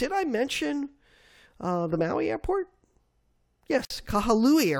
Did I mention uh, the Maui airport? Yes, Kahului